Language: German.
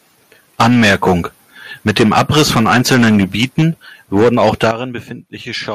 Anmerkung: Mit dem Abriss von einzelnen Gebieten, wurden auch darin befindliche